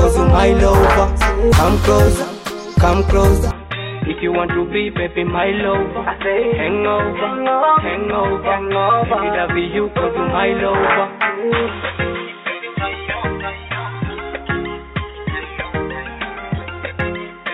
cause you my lover Come closer, come closer If you want to be, baby, my lover I say hang over, hang over Baby, love you cause you my lover